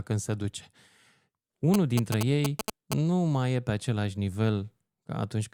când se duce. Unul dintre ei nu mai e pe același nivel ca atunci